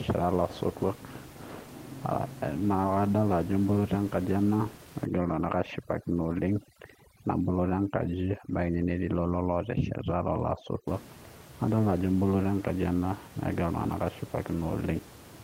elaisotuak nadolita Ajo eboloto enkaji nagira iltung'ana ashipakino oleng ena boloto enkaji ebaiki netii lelo otesheta lelo aisotuak adolita Ajo eboloto enkaji ena nagira iltung'ana ashipakino oleng